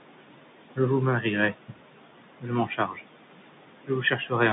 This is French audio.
Je vous marierai… je m’en charge… je vous chercherai un